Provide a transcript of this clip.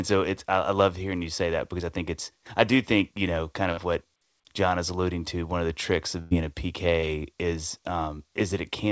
And so it's, I, I love hearing you say that because I think it's, I do think, you know, kind of what John is alluding to one of the tricks of being a PK is um, is that it can